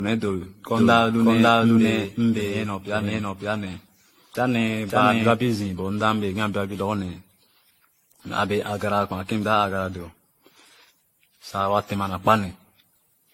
nee doo kor mala lu nee a naa wɛɛ dɛrɛ nyìe nor pya nee pya nee baa bìp-ebìp zii but mda m bee gbì a bìp-ebìp pya nee m egere agara kpaa kèn m dap agara doo sa wa tenma na kpa ne